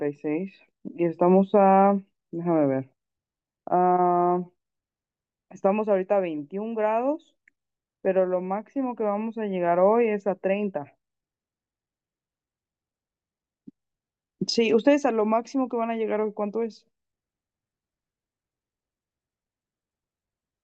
9.36 y seis y estamos a, déjame ver, Estamos ahorita a 21 grados, pero lo máximo que vamos a llegar hoy es a treinta Sí, ustedes a lo máximo que van a llegar hoy, ¿cuánto es?